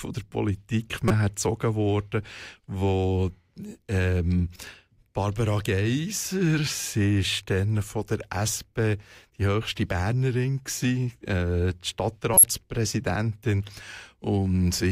von der Politik man hat gezogen worden, wo ähm, Barbara Geiser, sie ist dann von der SP die höchste Bernerin gewesen, äh, die Stadtratspräsidentin und sie